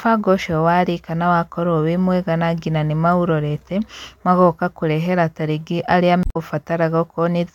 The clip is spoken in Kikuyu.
mũbango ũcio warĩka na wakorwo wĩ mwega na ngina nĩ maũrorete, magoka kũrehera tarĩngĩ arĩa megũbataraga okorwo nĩ